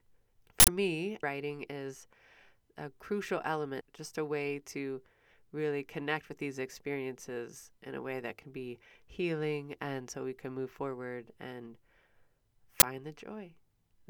For me, writing is a crucial element, just a way to really connect with these experiences in a way that can be healing and so we can move forward and find the joy